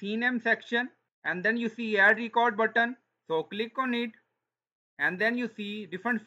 CNAME section and then you see add record button so click on it and then you see different